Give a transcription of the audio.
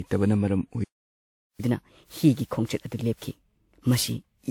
ꯂꯩꯇꯕꯅ ꯃꯔꯝ ꯑꯣꯏꯗꯨꯅ ꯍꯤꯒꯤ ꯈꯣꯡꯆꯠ ꯑꯗꯨ ꯂꯦꯞꯈꯤ, ꯃꯁꯤ